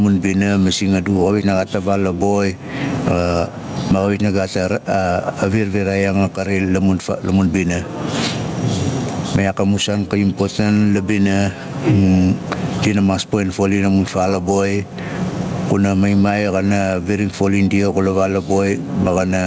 zindia nu gu wat masing faa ma gu wat balas la bina